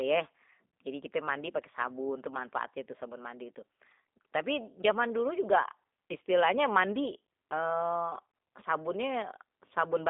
ye jadi kite mandi pake sabun tuh manfaatnye sabun mandi tuh, tapi zaman dulu juga istilahnya mandi sabunnya sabun